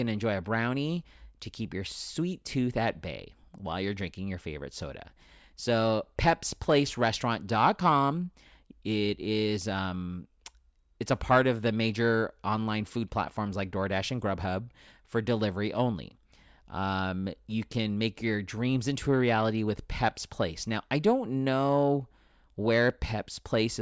can enjoy a brownie to keep your sweet tooth at bay while you're drinking your favorite soda. So, pepsplacerestaurant.com. It is um, it's a part of the major online food platforms like DoorDash and Grubhub for delivery only. Um, you can make your dreams into a reality with Pep's Place. Now, I don't know where Pep's Place